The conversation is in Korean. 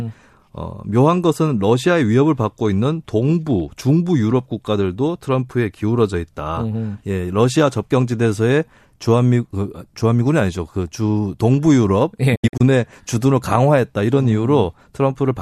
음. 어, 묘한 것은 러시아의 위협을 받고 있는 동부, 중부 유럽 국가들도 트럼프에 기울어져 있다. 예, 러시아 접경지대에서의 주한미 그, 주한미군이 아니죠. 그 주 동부 유럽 예. 미군의 주둔을 강화했다 이런 음. 이유로 트럼프를